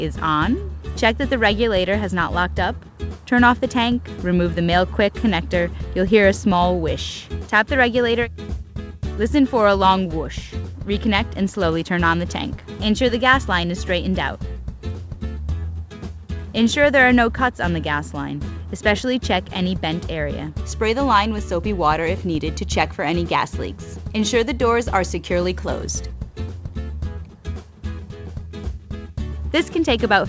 is on Check that the regulator has not locked up. Turn off the tank, remove the male quick connector. You'll hear a small whoosh. Tap the regulator. Listen for a long whoosh. Reconnect and slowly turn on the tank. Ensure the gas line is straightened out. Ensure there are no cuts on the gas line, especially check any bent area. Spray the line with soapy water if needed to check for any gas leaks. Ensure the doors are securely closed. This can take about